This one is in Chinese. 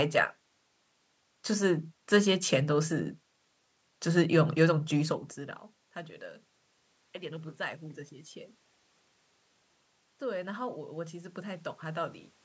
讲。就是这些钱都是，就是有有一种举手之劳，他觉得一点都不在乎这些钱。对，然后我我其实不太懂他到底